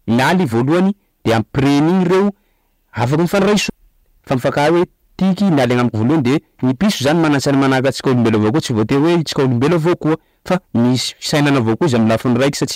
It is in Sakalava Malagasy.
mialy i voalohany de après an'igny reo afaky mifandray soa fa mifankahay hoe tiky nialy agnamiko voalohany de hoe ny piso zany manan-tsaina manahaka antsika olombelo avao koa tsy voatery hoe tsika olombelo avao koa fa misy fisainana avao koa izy am'lafiny raiky satsia